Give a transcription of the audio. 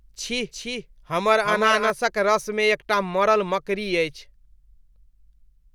छी! हमर अनानासक रसमे एकटा मरल मकड़ी अछि।